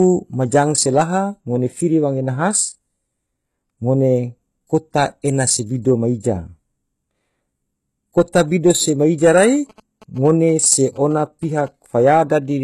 majang selaha ngone fidi wange nahas ngone kota ena sibido ma ija, kota bido sema ija rai ngone se ona pihak faya dadi